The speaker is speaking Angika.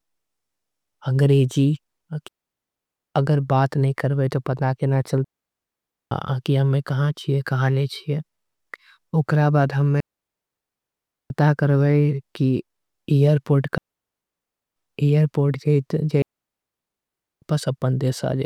अगर बात नि। करीबे त पता कईसे कि हमें कहा छे ओकरा बाद। हमे पता करबे की एयरपोर्ट एयरपोर्ट जाईबे।